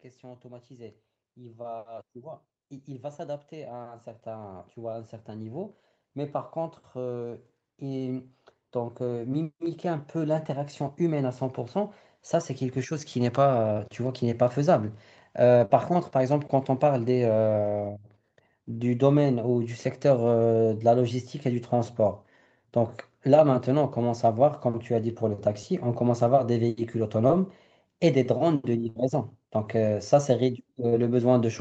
questions automatisées. Il va, tu vois, il, il va s'adapter à un certain, tu vois, à un certain niveau. Mais par contre, euh, il- donc, euh, mimiquer un peu l'interaction humaine à 100%, ça, c'est quelque chose qui n'est pas, euh, tu vois, qui n'est pas faisable. Euh, par contre, par exemple, quand on parle des, euh, du domaine ou du secteur euh, de la logistique et du transport, donc là maintenant, on commence à voir, comme tu as dit pour le taxi, on commence à voir des véhicules autonomes et des drones de livraison. Donc euh, ça, c'est réduit euh, le besoin de